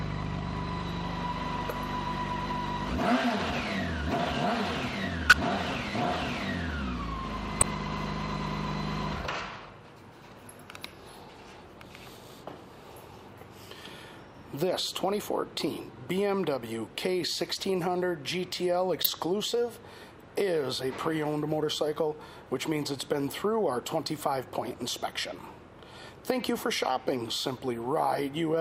This 2014 BMW K1600 GTL exclusive is a pre-owned motorcycle, which means it's been through our 25-point inspection. Thank you for shopping. Simply RideUSA.com.